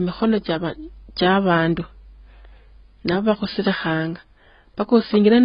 mikhono chava cha vandu navo vakhusirikhanga mpaka osinjire